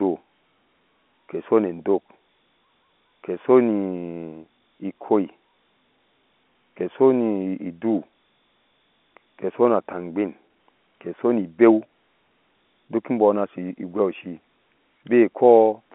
injo ke soni indok ke soni ikoi keso ni idu ke sona tangbin ke soni ibeu duk imbɔɔ no ashi igwe oshibe ekɔɔ